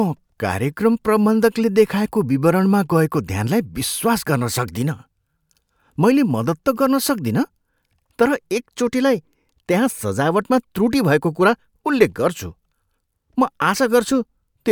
कार्यक्रम प्रबन्धकले देखाएको विवरणमा गएको ध्यानलाई विश्वास गर्न सक्दिनँ, मैले मद्दत त गर्न सक्दिनँ तर एकचोटिलाई त्यहाँ सजावटमा त्रुटि भएको कुरा उल्लेख गर्छु। म आशा गर्छु त्यो